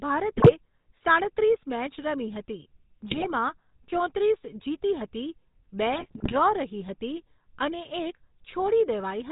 ભારતે સાડત્રીસ મેચ રમી હતી, જેમાં ચોત્રીસ જીતી હતી, બે ડ્રો રહી હતી, અને એક છોડી દેવાઈ